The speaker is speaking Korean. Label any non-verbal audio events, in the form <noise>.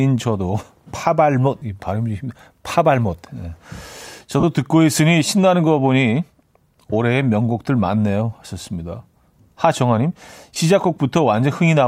저도 <laughs> 팝 알못 이 발음이 힘들 팝 알못. 예. 저도 듣고 있으니 신나는 거 보니 올해의 명곡들 많네요. 하셨습니다. 하정아님, 시작곡부터 완전 흥이